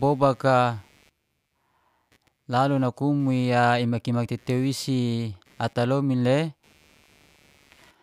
bobak a, lalu nakumu iya imak tetewi isi ata lomin le